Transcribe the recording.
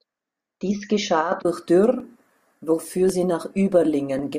Dies geschah durch Dürr, wofür sie nach Überlingen